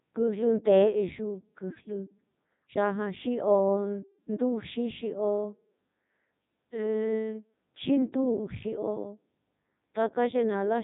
kɨjlɨ nde'yu kɨjlɨ ya ja xi'o nduxi, xi'o ɨ́ɨ́n chinduu, xi'o taka ye naá, la